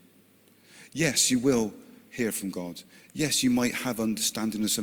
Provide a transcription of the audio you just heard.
Yes, you will hear from God. Yes, you might have understanding of something